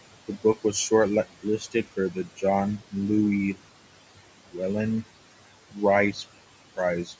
The book was shortlisted for the John Llewellyn Rhys prize.